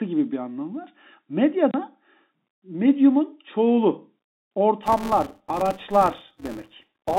gibi bir anlam var. Medyada medium'un çoğulu ortamlar, araçlar demek.